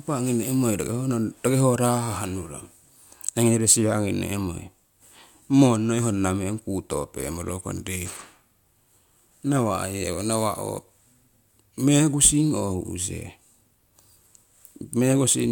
impa ongi ne'moi honon roki ho raahah nurong ognyori siya ongi ne'moi, moni noi honna meng kutopemorokong date nawa' yewo nawa' ho mekusing or hu'se, mekusing